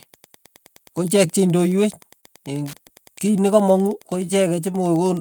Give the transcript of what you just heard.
ichek che indoiwech, kei nakamong'u, koicheket chemoko